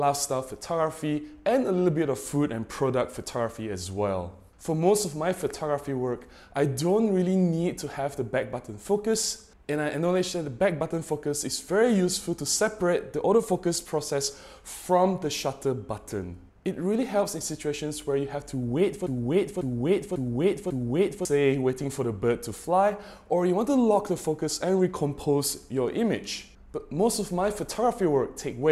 lifestyle photography, and a little bit of food and product photography as well. For most of my photography work, I don't really need to have the back button focus and I acknowledge that the back button focus is very useful to separate the autofocus process from the shutter button. It really helps in situations where you have to wait for say waiting for the bird to fly, or you want to lock the focus and recompose your image but most of my photography work, take